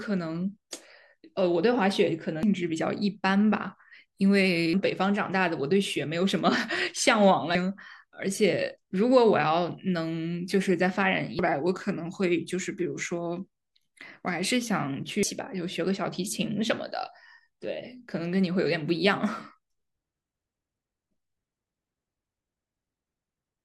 可能，呃，我对滑雪可能兴致比较一般吧。因为能北方长大的，我对雪没有什么 向往了，经。而且，如果我要能就是再发展一来，我可能会就是比如说，我还是想去器吧，就学个小提琴什么的。对，可能跟你会有点不一样。